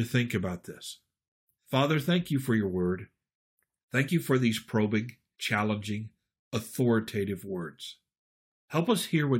think about this. Father, thank you for your word. Thank you for these probing, challenging, authoritative words. Help us hear what